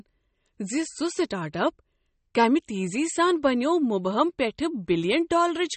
ز سُہ startup کمِہ تیزی سان بنیوو مبہم پیٚٹھٕ بلین ڈالرٕچ